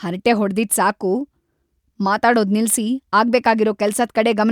ಹರಟೆ ಹೊಡ್ದಿದ್‌ ಸಾಕು! ಮಾತಾಡೋದ್ ನಿಲ್ಸಿ ಆಗ್ಬೇಕಾಗಿರೋ ಕೆಲ್ಸದ್‌ ಕಡೆ ಗಮನ